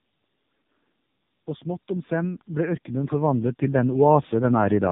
Og smått om senn ble ørkenen forvandlet til den oase den er i